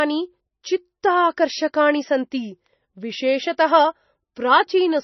चित्ताकर्षकाणि सन्ति, विशेषतः